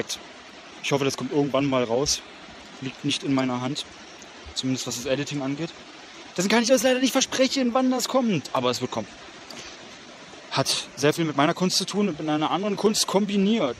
Ich hoffe, das kommt irgendwann mal raus. Liegt nicht in meiner Hand. Zumindest was das Editing angeht. Das kann ich euch leider nicht versprechen, wann das kommt. Aber es wird kommen. Hat sehr viel mit meiner Kunst zu tun und mit einer anderen Kunst kombiniert.